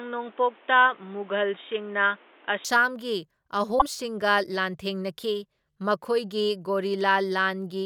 ꯅꯣꯡꯄꯣꯛꯇ ꯃꯨꯘꯜꯁꯤꯡꯅ ꯑꯁꯥꯝꯒꯤ ꯑꯍꯣꯝꯁꯤꯡꯒ ꯂꯥꯟꯊꯦꯡꯅꯈꯤ, ꯃꯈꯣꯏꯒꯤ ꯒꯣꯔꯤꯂꯥ ꯂꯥꯟꯒꯤ